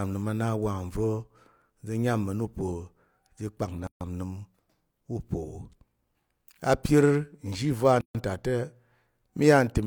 nəm a na wa nva uzi i nyám nnap nnəm upo wò. Apir nzhi va̱ wanta te, mí ya ntəm